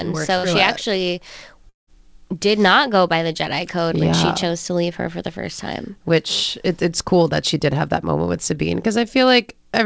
Work so she it. actually did not go by the Jedi code when yeah. she chose to leave her for the first time. Which it, it's cool that she did have that moment with Sabine because I feel like